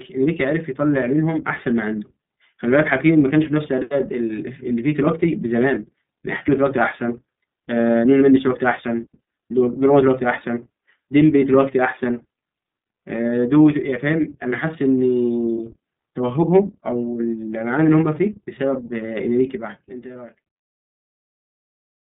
انريكي عرف يطلع منهم احسن ما عنده خلي بالك حكيمي ما كانش بنفس الاداء اللي اللي فيه دلوقتي بزمان يعني حكيمي دلوقتي احسن آه نونو مندش دلوقتي احسن دور- دوناروما دلوقتي احسن ديمبلي دلوقتي احسن آه دو يا فاهم انا حاسس ان توهجهم او المعاني اللي هم فيه بسبب آه انريكي بحت انت ايه رايك؟